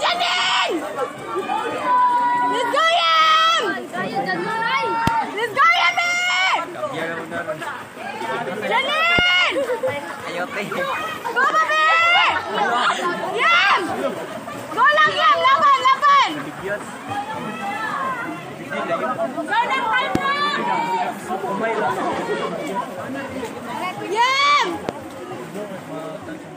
Janine! Let's go, Yam! Let's go, Yami! Janine! Go, Babi! Yam! Go lang, Yam! Laban, laban! Go na, time na! Yam!